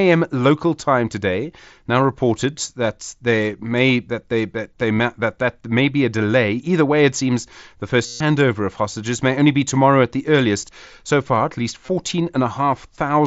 a.m. local time today. Now reported that there may that they that they that that may be a delay. Either way, it seems the first handover of hostages may only be tomorrow at the earliest. So far, at least 14 and a half thousand